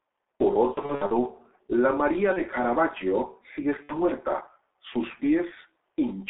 Por otro lado, la María de Caravaggio sí está muerta; sus pies,